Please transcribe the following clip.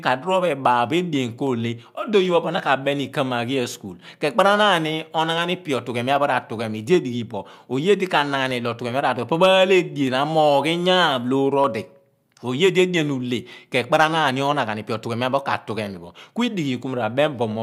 kadiroor pho ebaal bo edean kuo ihe odo oye pho opo opo pho naa ka beni ika maghia school? Kepaar a naan ni onaghan ipe otughe mia pho ra kaaph bo idi edighi bo oye di kanaghan ilo otughe mia pho ra kaaph pho ma ihe eḏea̱n amoogh iyaan loor odi. Kuoye di edean ulhe keparanaan ni you di onagham ipe otughenua pho ra tughe mibo. Kuidighi ku mi abem bo mo